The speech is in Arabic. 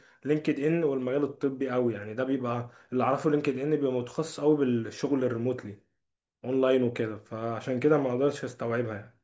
لينكد ان والمجال الطبي قوي يعني ده بيبقى اللي اعرفه لينكد ان بيبقى متخصص قوي بالشغل الريموتلي اونلاين وكده فعشان كده ما اقدرش استوعبها يعني